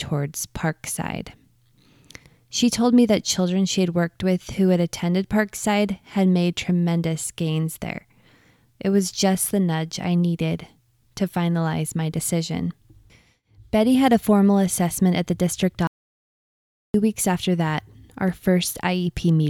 towards Parkside. She told me that children she had worked with who had attended Parkside had made tremendous gains there. It was just the nudge I needed to finalize my decision. Betty had a formal assessment at the district weeks after that, our first IEP